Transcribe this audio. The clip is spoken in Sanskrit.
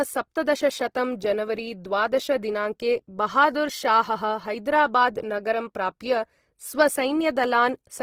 सप्तदशशतं जनवरी द्वादश दिनाङ्के, बहादुर् शाहः हैदराबाद् नगरं प्राप्य स्वसैन्यदलान्